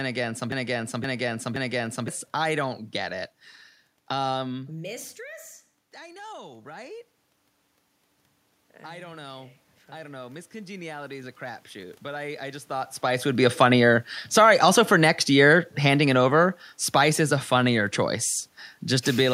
I don't get it. Um, Mistress? I know, right? I don't know. I don't know. Miss Congeniality is a crapshoot, but I, I just thought Spice would be a funnier. Sorry. Also, for next year, handing it over, Spice is a funnier choice. Just to be